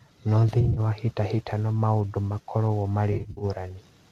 No thĩinĩ wa hĩtahĩtano ĩngĩ maũndũ magakorwo marĩ ngũrani